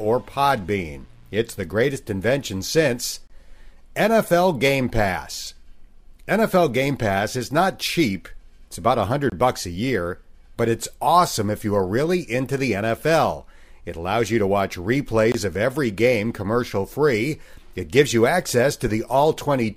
or Podbean. It's the greatest invention since NFL Game Pass. NFL Game Pass is not cheap. It's about 100 bucks a year, but it's awesome if you are really into the NFL. It allows you to watch replays of every game commercial free. It gives you access to the all 22